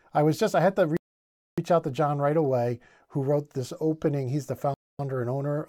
I was just, I had to reach out to John right away who wrote this opening. He's the founder and owner